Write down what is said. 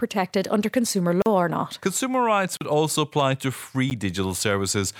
protected under consumer law or not. Consumer rights would also apply to free digital services